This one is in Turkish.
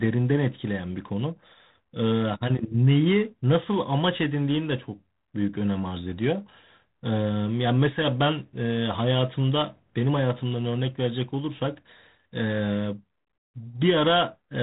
derinden etkileyen bir konu. E, hani neyi nasıl amaç edindiğini de çok büyük önem arz ediyor. E, yani mesela ben e, hayatımda benim hayatımdan örnek verecek olursak e, bir ara e,